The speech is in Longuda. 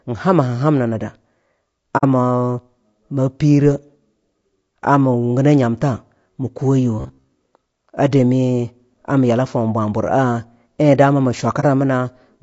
en hamaha hamninida a mab pireh a mii wungineh nya mina mii kuwo yuwoh a dami a mii yala foh bwabur a ein dama mii shwakiraminah